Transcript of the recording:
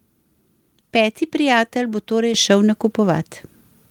Peti prijatelj bo torej šel nakupovat.